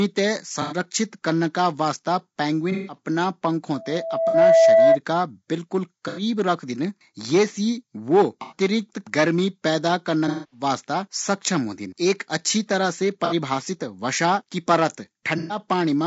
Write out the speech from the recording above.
ते बचोंण का वास्ता पेंगविन अपना पंखो ते अपना शरीर से बिलकुल स्टे कि रखदिन ये सी वो गर्मी थे भेर नी